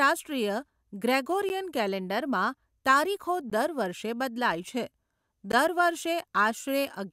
આંતરરાષ્ટ્રીય ગ્રેગોરિયન કૅલેન્ડરમાં, તારીખો દર વર્ષે બદલાય છે, દર વર્ષે આશરે